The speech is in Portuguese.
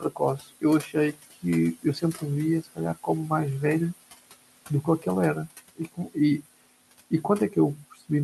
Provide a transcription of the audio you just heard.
precoce, eu achei que eu sempre o via, se calhar, como mais velho do que o que ele era. E, com, e, e quando é que eu percebi